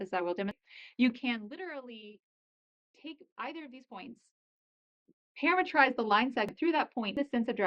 as I will demonstrate, you can literally take either of these points, parameterize the line segment through that point the sense of